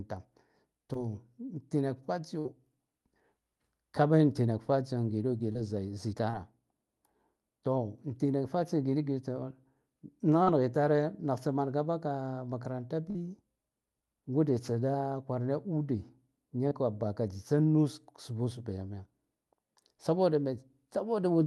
to tinak fatsiyo ka bahena tenak fatsiya ngiɗu kiɗa “zai-zi” tare to tenak fatsiyo giɗa giɗa tan nagha nghitare nakh tsa man gabaka makaranta bi ngude tsa da kwarane ude niyaka kwa ba ka tsitsa nusk sbasbabi saboda me saboda